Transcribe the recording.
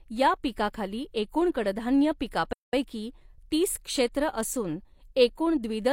या पिकाखाली एकूण कडधान्य पिकापैकी तीस क्षेत्र असून एकूण